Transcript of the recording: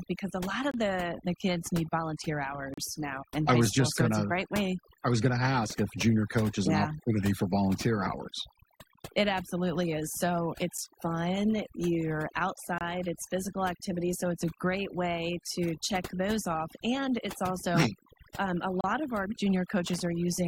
because a lot of the the kids need volunteer hours now. And I was school, just gonna so way. I was going to ask if junior coach is yeah. an opportunity for volunteer hours. It absolutely is. So it's fun. You're outside, it's physical activity. So it's a great way to check those off. And it's mm, also um, a lot of our junior coaches are using